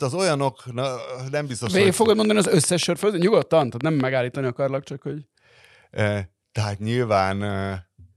az olyanok, na, nem biztos, Végig hogy... fogod mondani az összes sörfőző? Nyugodtan, tehát nem megállítani akarlak, csak hogy... Tehát nyilván